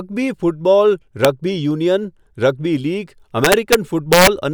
rugby football rugby union, rugby league, American football